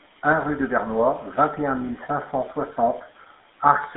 un rue du Vernoy, vingt et un mille cinq cent soixante Arc-sur-Tille